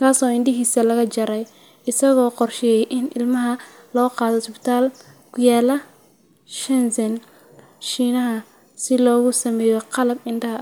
kaasoo indhihiisa laga jaray, isagoo qorsheeyay in ilmaha loo qaado isbitaal ku yaalla Shenzen, Shiinaha, si loogu sameeyo qalab indhaha